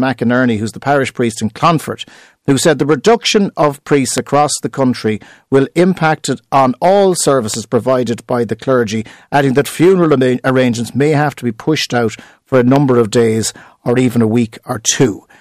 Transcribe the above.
McInerney, who's the parish priest in Clonfert, who said the reduction of priests across the country will impact it on all services provided by the clergy, adding that funeral arrangements may have to be pushed out for a number of days or even a week or two.